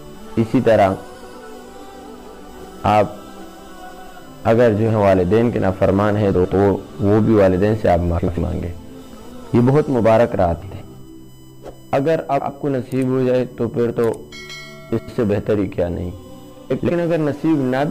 इसी तरह आप अगर जो है वालदेन के नाफरमान है तो वो वो भी वालदेन से आप माफ़ी मांगें ये बहुत मुबारक रात है अगर आपको नसीब हो जाए तो फिर तो इससे बेहतर ही क्या नहीं लेकिन अगर नसीब ना